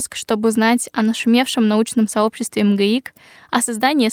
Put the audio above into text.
чтобы узнать о нашумевшем научном сообществе МГИК, о создании